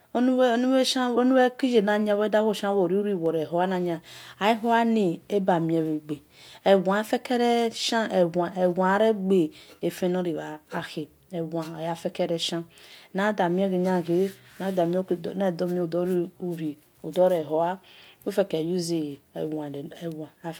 onuwel yan re riri bho re hua na nia a hua ni ebamie bhe gbe ewan afeke re-shia ewa are̠ gbi ofe nor ribho khe afere re shia nada mie ni ghe nughe do ri uri re huo ufeke usi udo re hua ufeke usi eww re-lele ewan areke